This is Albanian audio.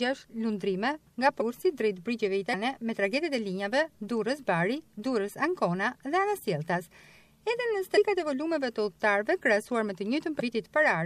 lundrime nga Durrësit drejt brigjeve italiane me tragedet e linjave Durrës-Bari, Durrës-Ancona dhe Anasjeltas. Edhe në statistikat e volumeve të uttarve, kresuar me të njëtën vitit për